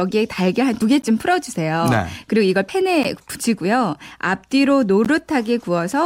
여기에 달걀 한 두 개쯤 풀어주세요. 네. 그리고 이걸 팬에 붙이고요. 앞뒤로 노릇하게 구워서